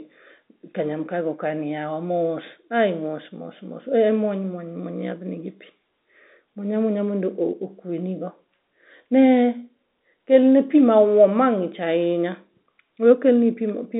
kanyam kago kaeni yawa, mos mos mos mos, eke, muony muony muony yadhni gi pim, muony amuonya mondo okue nigo. Ne kelnigo, kelne pi ma wom, mae ng'ich ahinya. We okelni pi